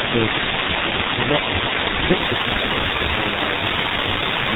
first, I think. So just a lot of just pictures she took, and um, she does